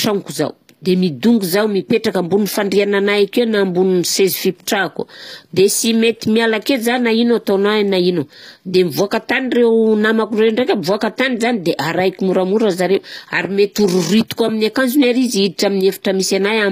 tragnoko zah de midongy zaho mipetraka akeo ambony fandriagnanahy akeo na ambonin'ny sezy fipitrahako de sy mety miala akeo zaho na ino ataonao na ino de mivoaka tany reo namako reo ndraika mivoaka tany de arahiko moramora zareo ary mety ho rohirohitiko amin'ny akanjony aby izy hiditra amin'ny efitra misy anahy